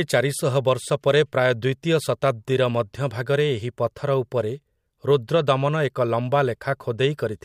ଚାରିଶହ ବର୍ଷ ପରେ ପ୍ରାୟ ଦ୍ୱିତୀୟ ଶତାବ୍ଦୀର ମଧ୍ୟଭାଗରେ ଏହି ପଥର ଉପରେ ରୁଦ୍ରଦମନ ଏକ ଲମ୍ବା ଲେଖା ଖୋଦେଇ କରିଥିଲେ